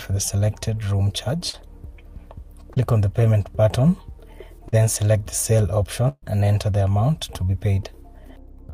for the selected room charge. Click on the payment button, then select the sale option and enter the amount to be paid.